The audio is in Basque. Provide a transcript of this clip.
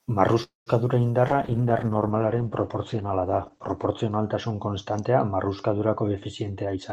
Marruskadura-indarra indar normalaren proportzionala da, proportzionaltasun-konstantea marruskadura-koefizientea